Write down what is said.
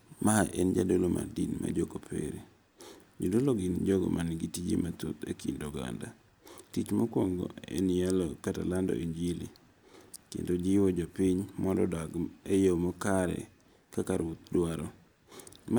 Mae en jadolo mar din mar jokopere. Jodolo gin jogo man gi tije mathoth e kind oganda. Tich mokuongo en yalo kata lando injili. Kendo jiwo jopiny mondo odag eyo makare kaka ruoth dwaro. Mar